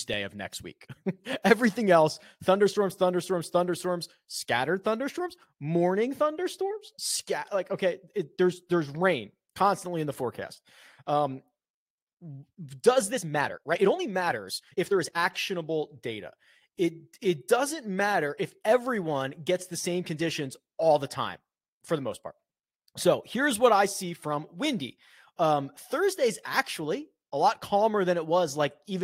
of next week. Everything else thunderstorms, thunderstorms, thunderstorms, scattered thunderstorms, morning thunderstorms, like okay, it, there's there's rain constantly in the forecast. Um does this matter, right? It only matters if there is actionable data. It it doesn't matter if everyone gets the same conditions all the time for the most part. So here's what I see from Windy. Um, Thursday's actually a lot calmer than it was, like even